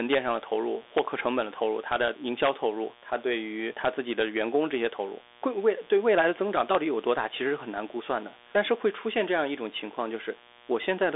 店上的投入、获客成本的投入、他的营销投入、他对于他自己的员工这些投入。未未对未来的增长到底有多大，其实是很难估算的。但是会出现这样一种情况，就是我现在的